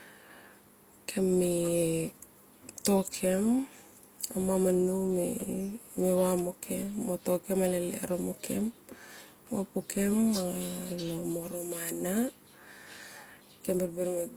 keme to kem a mma mo nnou ma va mo kem to kem ale lero mokem mo pokem anga mo ro mana ke birbir me